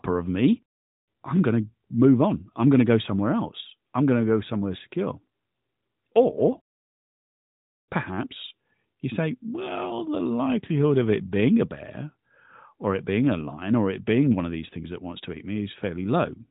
of me. I'm going to move on. I'm going to go somewhere else. I'm going to go somewhere secure. Or perhaps you say, well, the likelihood of it being a bear, or it being a lion, or it being one of these things that wants to eat me is fairly low.